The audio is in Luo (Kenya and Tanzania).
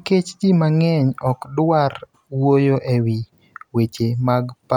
nikech ji mang�eny ok dwar wuoyo e wi weche mag